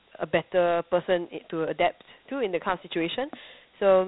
a better person to adapt to in that kind of situation